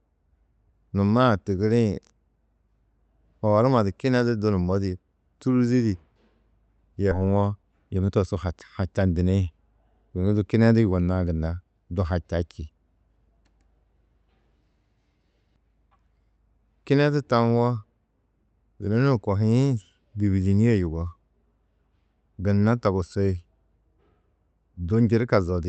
numaa tigirĩ, oor numa du kinedu dunumodi, tûruzi di yerruũ kohuwo, yunu to su hačandini, yunu du kinedu yugonnãá gunna, du hača čî. Kinedu tawo, yunu nuũ kohiĩ bibidinîe yugó, gunna togusi, du njirka zodi.